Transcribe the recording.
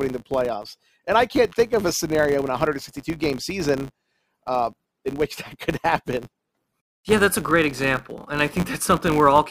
winning the playoffs. And I can't think of a scenario in a 162 game season uh, in which that could happen. Yeah, that's a great example. And I think that's something we're all